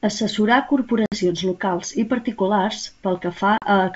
Assessorar corporacions locals i particulars pel que fa a